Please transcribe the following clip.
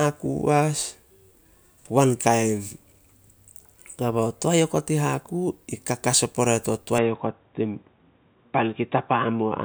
Haku as, wankain. Kobao toae okot i Haku i kakas o pore a to toae okot tin pan kei tapa hamuo